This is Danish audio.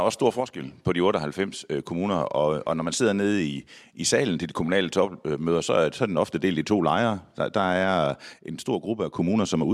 også stor forskel på de 98 øh, kommuner, og, og når man sidder nede i, i salen til de kommunale topmøder, så er, så er den ofte delt i to lejre. Der, der er en stor gruppe af kommuner, som er